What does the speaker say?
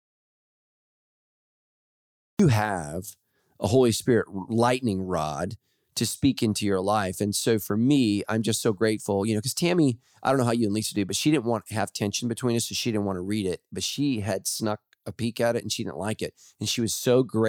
No you have a Holy Spirit lightning rod to speak into your life. And so for me, I'm just so grateful, you know, because Tammy, I don't know how you and Lisa do, but she didn't want to have tension between us. So she didn't want to read it, but she had snuck a peek at it and she didn't like it. And she was so